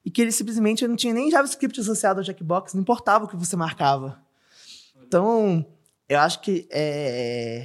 E que ele simplesmente não tinha nem JavaScript associado ao checkbox, não importava o que você marcava. Então, eu acho que é,